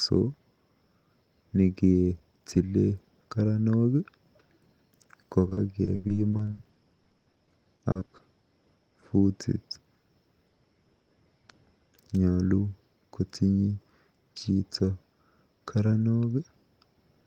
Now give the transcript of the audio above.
nekitile kokakepiman ak futit. Nyolu kotinye chito karanok